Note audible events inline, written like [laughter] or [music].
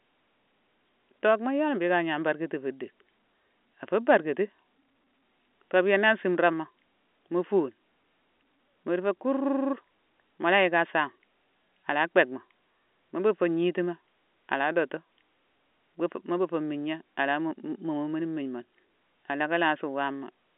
Tokhma ya mbhiické a yan barkiti fu dickma? A fu bharkiti. Pabia na asimramo mu fuune, mu dick fo [unintelligible] mu la yick asaame ala bheck mo, mu buufo ngnitima, a la dootu. Mu buufo mmiigna, ala muumu mune mmigne ùune ala ka laasi waama